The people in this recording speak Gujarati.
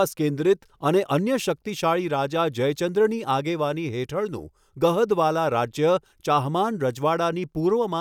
કેન્દ્રિત અને અન્ય શક્તિશાળી રાજા જયચંદ્રની આગેવાની હેઠળનું, ગહદવાલા રાજ્ય ચાહમાન રજવાડાની પૂર્વમાં